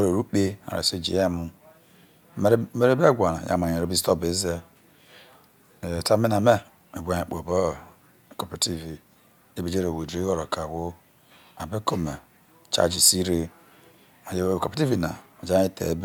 urere ukpe no are se agm me merro obo egwae na omara a arro obo isto bezae termina me me wha rie kpobo co-operative no me be jo witjdraw ugho ke ashowo yo a beke ome charges re evao eghoae co-orperative na a jarie the